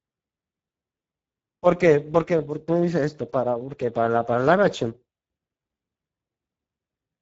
¿Por qué? ¿Por qué? ¿Por qué me dice esto? ¿Para, porque ¿Para la, para live action?